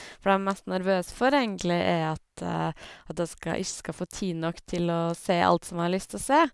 For det jeg er mest nervøs for, egentlig, er at at jeg skal ikke skal få tid nok til å se alt som jeg har lyst å se.